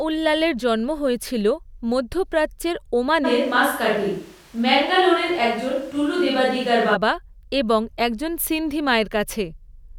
উল্লালের হয়েছিল জন্ম মধ্যপ্রাচ্যের ওমানের মাস্কাটে, ম্যাঙ্গালোরের একজন টুলু দেবাদিগার বাবা এবং একজন সিন্ধি মায়ের কাছে।